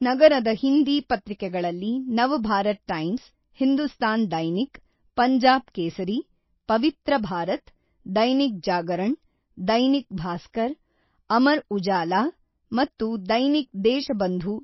ನಗರದ ಹಿಂದಿ ಪತ್ರಿಕೆಗಳಲ್ಲಿ ನವ್‌ಭಾರತ್ ಟೈಮ್ಸ್, ಹಿಂದೂಸ್ತಾನ್ ದೈನಿಕ್, ಪಂಜಾಬ್ ಕೇಸರೀ, ಪವಿತ್ರ ಭಾರತ್, ದೈನಿಕ್ ಜಾಗರಣ್, ದೈನಿಕ್ ಭಾಸ್ಕರ್, ಅಮರ್ ಉಜಾಲಾ ಮತ್ತು ದೈನಿಕ್ ದೇಶಬಂಧು